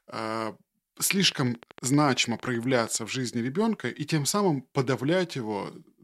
э, слишком значимо проявляться в жизни ребенка и тем самым подавлять его,